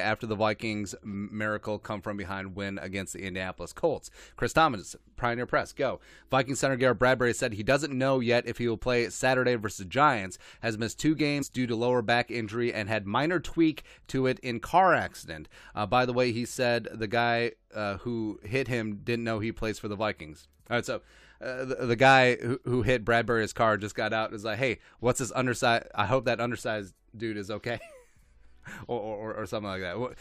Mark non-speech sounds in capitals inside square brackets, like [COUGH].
after the Vikings' miracle come from behind win against the Indianapolis Colts. Chris Tomasson, Pioneer Press, go. Viking center Garrett Bradbury said he doesn't know yet if he will play Saturday versus Giants. Has missed two games due to lower back injury and had minor tweak to it in car accident. Uh, by the way, he said the guy uh, who hit him didn't know he plays for the Vikings. All right, so uh, the, the, guy who, who hit Bradbury's car just got out and was like, "Hey, what's this undersized? I hope that undersized dude is okay." [LAUGHS] [LAUGHS] or, or, or, something like that.